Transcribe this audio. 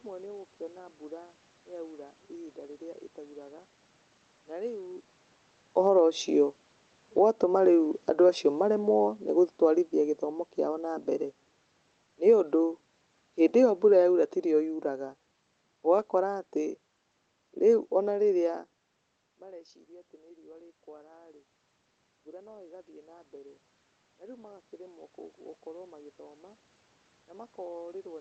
rĩmwe nĩ ũgũkĩona mbura nĩ yaura ihinda rĩrĩa ĩtauraga. Na rĩu ũhoro ũcio ũgatũma rĩu andũ acio maremwo nĩ gũtũarithia gĩthomo kĩao na mbere, nĩũndũ hĩndĩ ĩyo mbura yaura ti rĩo yuraga, ũgakora atĩ, rĩu ona rĩría mareciria atĩ nĩ riũa rĩkwara-rĩ, mbura no ĩgathiĩ na mbere. Na rĩu makaremwo gũkorwo magĩthoma, na makorĩrwo nĩ